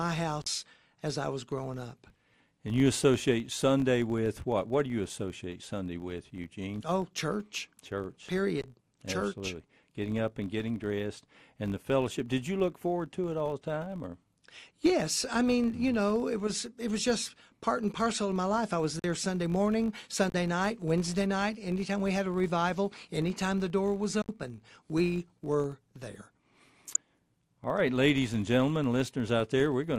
my house as I was growing up. And you associate Sunday with what? What do you associate Sunday with, Eugene? Oh, church. Church. Period. Church. Absolutely. Getting up and getting dressed and the fellowship. Did you look forward to it all the time or? Yes, I mean, mm-hmm. you know, it was it was just part and parcel of my life. I was there Sunday morning, Sunday night, Wednesday night, anytime we had a revival, anytime the door was open, we were there. All right, ladies and gentlemen, listeners out there, we're going